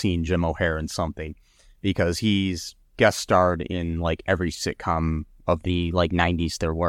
seen Jim O'Heir in something because he's guest starred in like every sitcom of the like 90s there